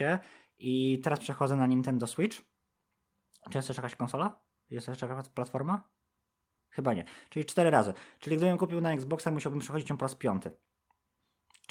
i teraz przechodzę na Nintendo Switch. Czy jest jeszcze jakaś konsola? Jest jeszcze jakaś platforma? Chyba nie. Czyli cztery razy. Czyli gdybym kupił na Xboxa, musiałbym przechodzić ją po raz piąty.